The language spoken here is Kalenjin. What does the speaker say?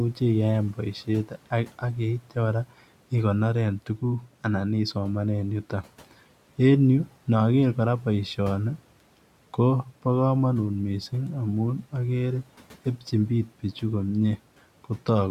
imuche iyaen baishet agitai koraa igonoren tuguk anan isomanen yuton en you akere koraa baishoni ko na kamanut missing amun akare yebchin bichu komie kotak